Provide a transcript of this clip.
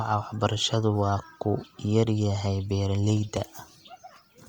waxbarashadu waa ku yar yahay beeralayda.